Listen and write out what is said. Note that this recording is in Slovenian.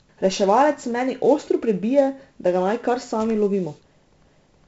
Reševalec meni ostro pribije, da ga naj kar sami lovimo.